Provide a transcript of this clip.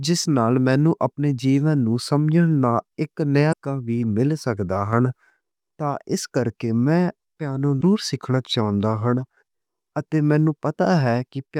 جس نال مینوں اپنے جیون نوں سمجھݨ دا اک نوّا طریقہ وی مِل سکدا ہے۔ تَاں اس کرکے میں پیانو ضرور سِکھنا چاہُندا ہاں۔ اتے مینوں پتہ ہے کہ